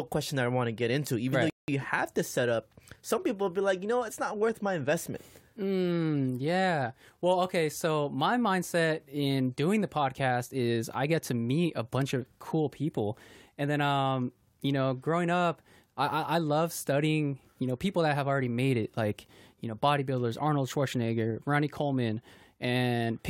question that I want to get into. Even right. though you have to set up, some people be like, you know, it's not worth my investment. Mm, yeah. Well, okay. So my mindset in doing the podcast is I get to meet a bunch of cool people, and then um, you know, growing up, I I love studying you know people that have already made it, like you know bodybuilders, Arnold Schwarzenegger, Ronnie Coleman, and